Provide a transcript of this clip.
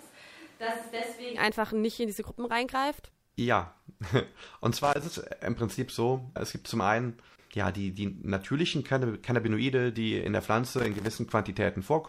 dass es deswegen einfach nicht in diese Gruppen reingreift? Ja. Und zwar ist es im Prinzip so, es gibt zum einen ja, die, die natürlichen Cannabinoide, die in der Pflanze in gewissen Quantitäten vorkommen.